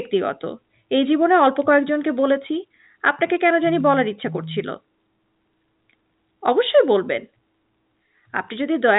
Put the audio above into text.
ব্যক্তিগত এই জীবনে অল্প কয়েকজনকে বলেছি আপনাকে কেন জানি বলার ইচ্ছা করছিল অবশ্যই বলবেন আপনি যদি দয়া